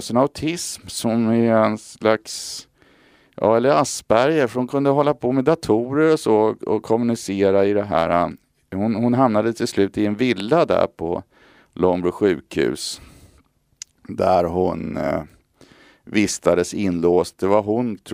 autism som är en slags ja, eller Asperger, för hon kunde hålla på med datorer och så och kommunicera i det här hon, hon hamnade till slut i en villa där på Långbro sjukhus där hon eh, vistades inlåst. Det var hon, tror